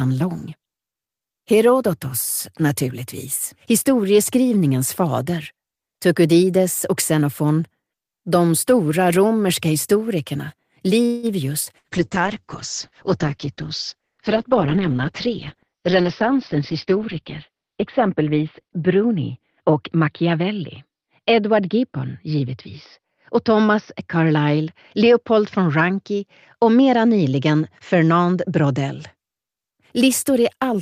lång. Herodotos, naturligtvis, historieskrivningens fader, Tukudides och Xenofon, de stora romerska historikerna Livius, Plutarkos och Tacitus, för att bara nämna tre, renässansens historiker, exempelvis Bruni och Machiavelli, Edward Gibbon, givetvis, och Thomas Carlyle, Leopold von Ranke och mera nyligen Fernand Braudel. Listor är